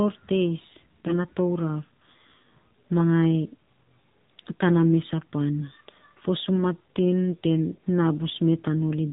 ror teis tana tauraf, mangai tana mesa pain, fo sumatin te naa bus mee tan holide.